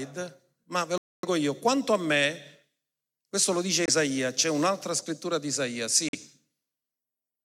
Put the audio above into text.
slide, ma ve lo leggo io. Quanto a me, questo lo dice Isaia, c'è un'altra scrittura di Isaia, sì.